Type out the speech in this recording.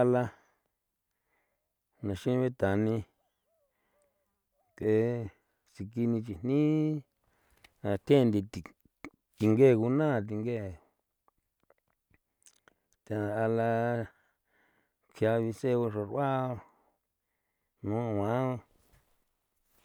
la naxin betan ni t'e sikini chijni jan the ndi thi thinge nguna thinge ta a la kiabise o xraru'a nu uan.